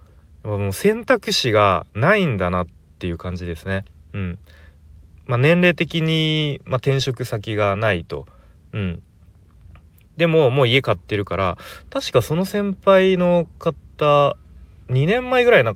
うもう選択肢がないんだなっていう感じですねうんまあ、年齢的に、まあ、転職先がないとうんでももう家買ってるから確かその先輩の方2年前ぐらいなん